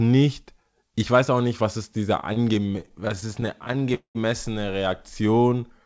nicht, ich weiß auch nicht, was ist diese angeme was ist eine angemessene Reaktion